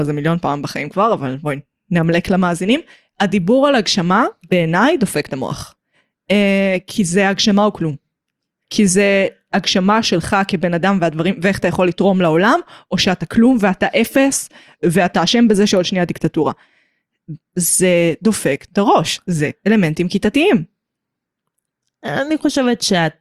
זה מיליון פעם בחיים כבר, אבל בואי נאמלק למאזינים, הדיבור על הגשמה בעיניי דופק את המוח. Uh, כי זה הגשמה או כלום. כי זה הגשמה שלך כבן אדם והדברים, ואיך אתה יכול לתרום לעולם, או שאתה כלום ואתה אפס, ואתה אשם בזה שעוד שנייה דיקטטורה. זה דופק את הראש, זה אלמנטים כיתתיים. אני חושבת שאת